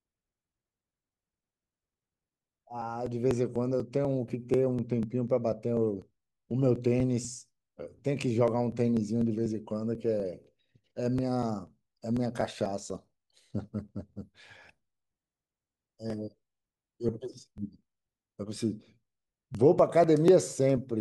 ah, de vez em quando eu tenho que ter um tempinho para bater o, o meu tênis. Tem que jogar um tênisinho de vez em quando, que é, é minha, é minha cachaça. Eu preciso, eu preciso Vou para academia sempre.